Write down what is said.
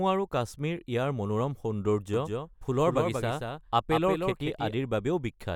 আৰু কাশ্মীৰ ইয়াৰ মনোৰম সৌন্দৰ্য, ফুলৰ বাগিচা, আপেলৰ খেতি আদিৰ বাবেও বিখ্যাত।